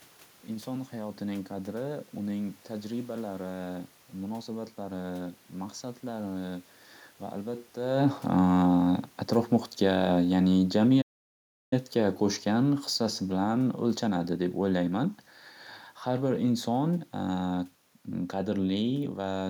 Inson hayotining qadri uning tajribalari, munosabatlari, maqsadlari va albatta atrof muhitga ya'ni jamiyatga qo'shgan hissasi bilan o'lchanadi deb o'ylayman. Har bir inson qadrli va